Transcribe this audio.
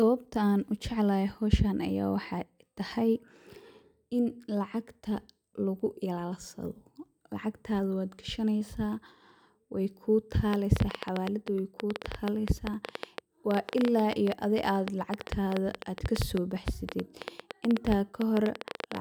Sababta aan ujeclahay howshan ayaa waxaay tahay, in lacagta lagu ilaalsado, lacagtaada waad gashaneysa, waay kuu taaleysa xawalada waay kuu taaleysa, waa ilaa iyo adhi lacagtaada aad kasoo baxsatid, intaa kahor